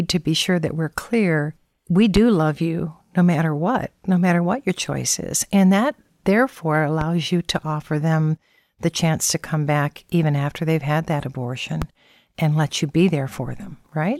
to be sure that we're clear. We do love you no matter what, no matter what your choice is. And that therefore allows you to offer them the chance to come back even after they've had that abortion and let you be there for them, right?